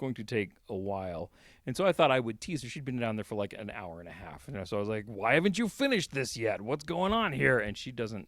going to take a while. And so I thought I would tease her. She'd been down there for like an hour and a half. And so I was like, why haven't you finished this yet? What's going on here? And she doesn't